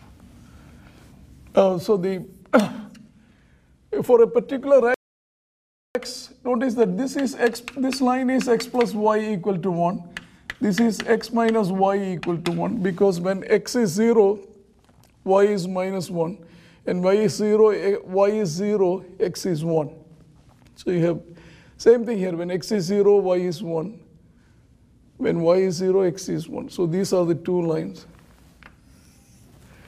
Uh, so the for a particular x, notice that this is x, this line is x plus y equal to 1. This is x minus y equal to 1 because when x is 0, y is minus 1 and y is 0, eh, y is 0, x is 1. So you have same thing here. When x is 0, y is 1. When y is 0, x is 1. So these are the two lines.